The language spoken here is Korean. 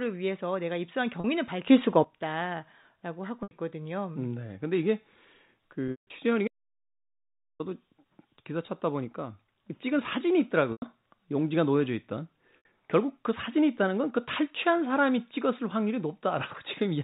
위해서 내가 입수한 경위는 밝힐 수가 없다라고 하고 있거든요. 음, 네. 근데 이게 그 취재원이긴 저도 기사 찾다 보니까 찍은 사진이 있더라고요. 용지가 놓여져 있던. 결국 그 사진이 있다는 건 그 탈취한 사람이 찍었을 확률이 높다라고 지금